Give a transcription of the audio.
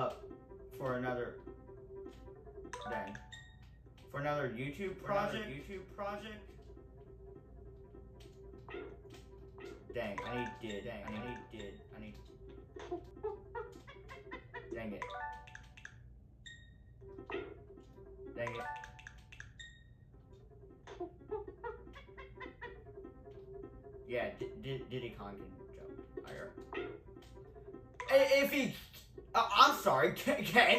for another... Then. For another YouTube project. I did. I need... Dang it. Dang it. Yeah, D D Diddy Kong can jump higher. If he... Uh, I'm sorry, can, can